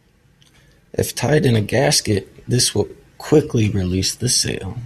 If tied in a gasket, this will quickly release the sail.